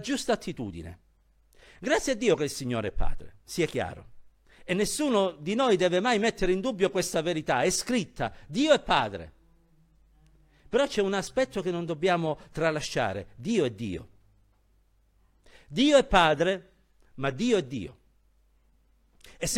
giusta attitudine. Grazie a Dio che il Signore è Padre, sia chiaro. E nessuno di noi deve mai mettere in dubbio questa verità, è scritta, Dio è Padre. Però c'è un aspetto che non dobbiamo tralasciare, Dio è Dio. Dio è padre, ma Dio è Dio. E se